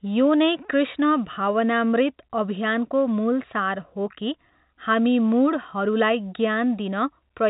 यो नै कृष्ण भावनामृत अभियानको मूल सार हो कि हामी मुढहरूलाई ज्ञान दिन